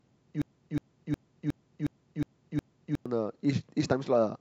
you on the each each time slot ah